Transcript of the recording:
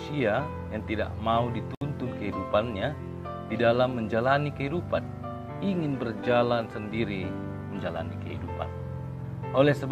manusia yang tidak mau dituntun kehidupannya di dalam menjalani kehidupan, ingin berjalan sendiri menjalani kehidupan. Oleh sebab